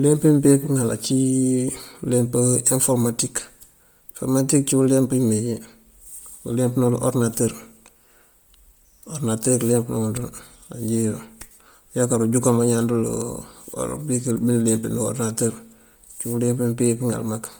Ulemp uwí umpee pëŋal acíi ulemp eeforëmaatik. Eeforëmaatik ací ulemp uwíimee këëlempëná dí orënatër, orënatër ulempumëënţun an injí yëlun. Anjoo kárujúnkan bañaan dul, biinu lempí dí orënatër. Cíiwun ulemp uwí peem pëŋal mak